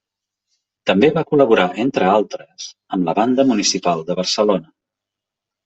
També va col·laborar, entre altres, amb la Banda Municipal de Barcelona.